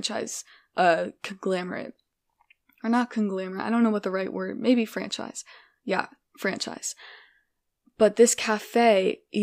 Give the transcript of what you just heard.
franchise, uh, conglomerate. Or not conglomerate, I don't know what the right word, maybe franchise. Yeah, franchise. But this cafe